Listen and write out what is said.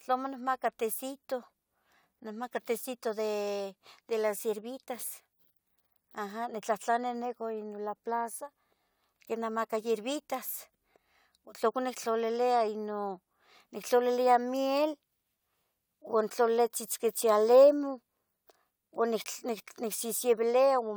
tlamo nicmaca tecito, nicmaca tecito de las hierbitas, aja nitlatlani nicon la plaza, quinumacah hierbitas, tlo nictlalilia inon, nictlaliliah miel o tlilileya tzihtziquitzih alemon. Nicsesevilia uo